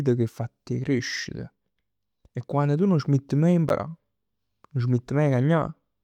che è fatt 'e crescita. E quann uno nun smett maje 'e imparà, nun smette maje 'e cagnà, nun